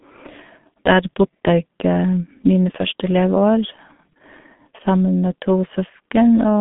Der bodde jeg mine første leveår sammen med to søsken og